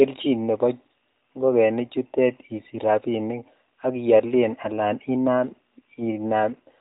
kelchin nebo ingogenik nichutet isich rabinik ak iolen ala inam